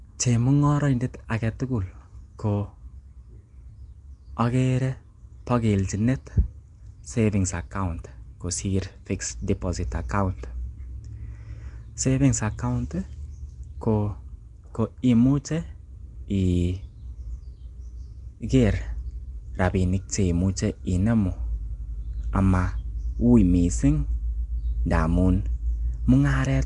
Chemung'oroindet age tugul ko ogere bo kelchinit savings account kosir deposit account . savings account ko imuche iger rabinik che imuche inemu amauiy mising ndamun mung'aret